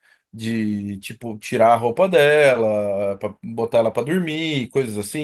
de, tipo, tirar a roupa dela, pra botar ela pra dormir, coisas assim.